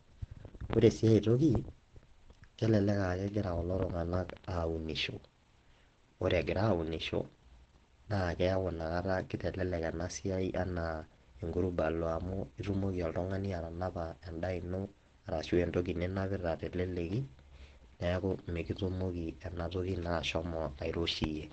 ore siii ae toki, kelelek aa kegira kulo tunganak auniasho, ore egira aunisho naa keeku ina kata kitelelek ena siai anaa enkurbalo amu itumoki oltungani atanapa edaa ino ashu entoki ninapita teleleki, neeku mikitumoki ena toki naa ashomo airoshiyie.